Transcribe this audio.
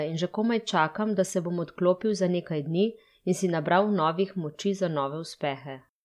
in že komaj čakam, da se bom odklopil za nekaj dni in si nabral novih moči za nove uspehe.